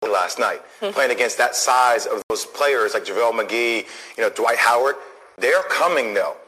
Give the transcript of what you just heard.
last night, mm-hmm. playing against that size of those players like JaVale McGee, you know, Dwight Howard. They're coming though.